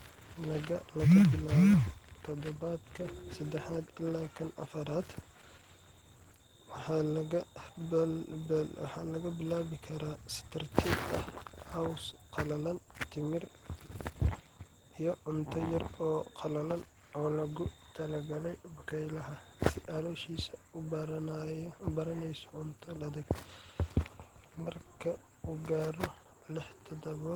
Laga bilaabo toddobaadka sedexaad ilaa afaraad, waxaa lagu bilaabi karaa si tartiib ah caws qalalan timir iyo cunto yar oo qallalan oo loogu talagalay bakaylaha, si calooshiisa u baranayso cunto adag. Marka uu gaaro lix toddobaad